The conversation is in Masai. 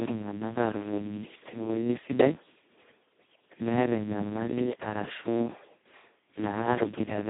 iltung`anak aatotoni te wueji sidai meeta enyamali arashu atabuaitata